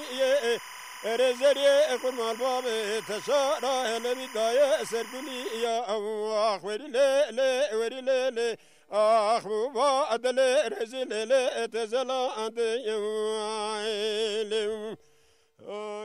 رزري خرم الباب تشارى البداية سرقلي يا أواخ ورلي لي ورلي لي آخ بعد لي رزلي لي تزلا أنت